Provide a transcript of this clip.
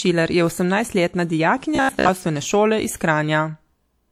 Šilar je osemnajstletna dijakinja zdravstvene šole iz Kranja.